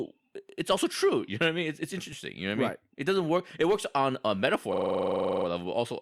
it's also true. You know what I mean? It's, it's interesting. You know what I mean? Right. It doesn't work. It works on a metaphor level, but also